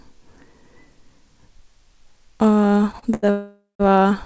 Og det var